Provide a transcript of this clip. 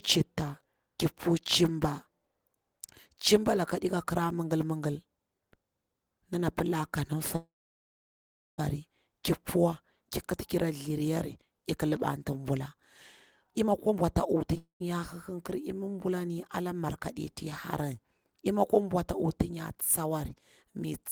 chitta, ki pu cimba, cimba laka ɗi ka kra migil migil mlana pila kanumfari ki puwa ki kiti kira thliriayri, ik liɓanti bula imi akwa bwa a ti awu tin ya hihhikir lmir bulani ala markaɗe tihara ni, lmi akwa bwa a ta hwu tin ya tsawari mi